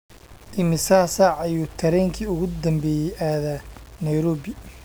immisa saac ayuu tareenkii ugu dambeeyay aadaa nairobi?